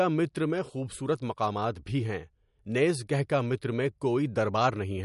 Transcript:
گهکامیتر میں خوبصورت مقامات بھی ہیں، نیز گهکامیتر میں کوئی دربار نہیں